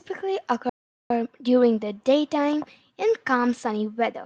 typically occur during the daytime in calm sunny weather.